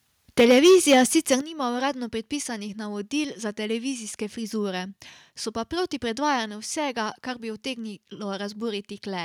Televizija sicer nima uradno predpisanih navodil za televizijske frizure, so pa proti predvajanju vsega, kar bi utegnilo razburiti